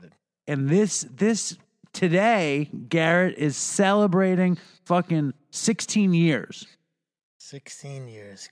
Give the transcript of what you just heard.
And this, this today, Garrett is celebrating fucking 16 years. 16 years.